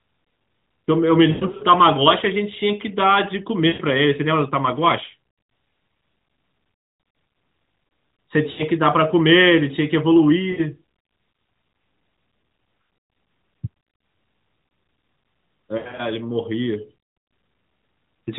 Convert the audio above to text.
Eu, eu me lembro que o Tamagotchi a gente tinha que dar de comer pra ele. Você lembra do Tamagotchi? Você tinha que dar pra comer, ele tinha que evoluir. É, ele morria. Você tinha,